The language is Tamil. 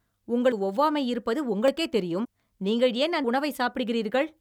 உங்களுக்கு ஒவ்வாமை இருப்பது உங்களுக்கே தெரியும், நீங்கள் ஏன் அந்த உணவை சாப்பிடுகிறீர்கள்?